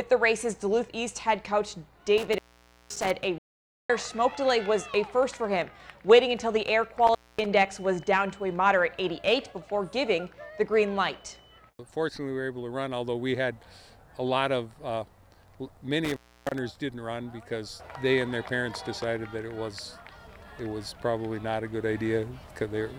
the races. Duluth East head coach David said a smoke delay was a first for him, waiting until the air quality index was down to a moderate 88 before giving the green light. Fortunately, we were able to run, although we had a lot of uh, many runners didn't run because they and their parents decided that it was it was probably not a good idea because